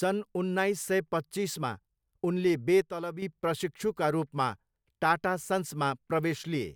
सन् उन्नाइस सय पच्चिसमा उनले बेतलबी प्रशिक्षुका रूपमा टाटा सन्समा प्रवेश लिए।